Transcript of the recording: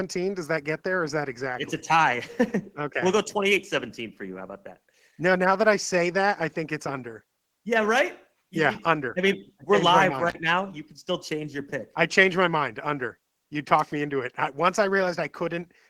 17 does that get there? Is that exactly it's a tie okay we'll go 28 17 for you how about that no now that i say that i think it's under yeah right yeah you, under i mean we're live right now you can still change your pick i changed my mind under you talked me into it. I, once I realized I couldn't